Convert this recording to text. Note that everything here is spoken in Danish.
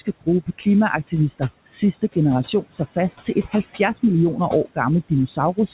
gruppe klimaaktivister sidste generation sig fast til et 70 millioner år gammelt dinosaurusskelet